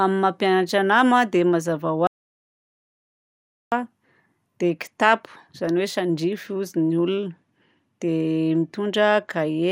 Amin'ny maha mpianatra anahy moa dia, mazava ho lahateo dia kitapo. Zany hoe sandrify hozy ny ologna. Dia mitondra kahie